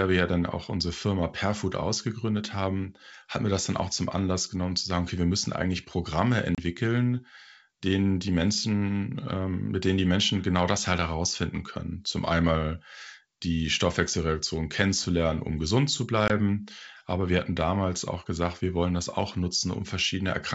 wir ja dann auch unsere Firma Perfood ausgegründet haben, hatten wir das dann auch zum Anlass genommen zu sagen, okay, wir müssen eigentlich Programme entwickeln, denen die Menschen, ähm, mit denen die Menschen genau das halt herausfinden können. Zum einmal die Stoffwechselreaktion kennenzulernen, um gesund zu bleiben. Aber wir hatten damals auch gesagt, wir wollen das auch nutzen, um verschiedene